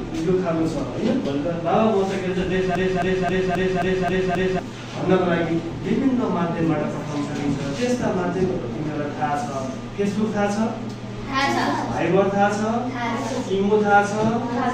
घिउ खानु छ होइन भनेर बाबा म त के भन्छ देशलाई भन्नको लागि विभिन्न माध्यमबाट पठाउन सकिन्छ त्यस्ता माध्यमहरू तिमीहरूलाई थाहा छ फेसबुक थाहा छ भाइबर थाहा छ इमो थाहा छ